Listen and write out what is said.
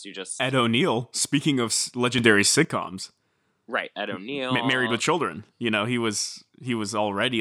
You just Ed O'Neill. Speaking of legendary sitcoms, right? Ed O'Neill, M- Married with Children. You know, he was he was already